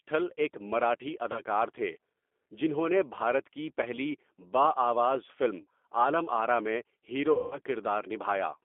وٹهل ایک مراٹهی اداکار تهے جنہوں نے بهارت کی پہلی باآواز فلم عالم آراء میں ہیرو کردار نبهایا.